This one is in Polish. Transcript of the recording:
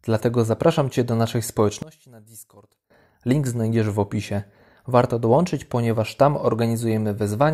Dlatego zapraszam Cię do naszej społeczności na Discord. Link znajdziesz w opisie. Warto dołączyć, ponieważ tam organizujemy wezwania